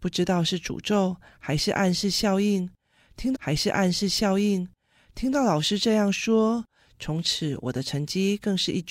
不知道是诅咒还是暗示效应。”听到老师这样说，从此我的成绩更是一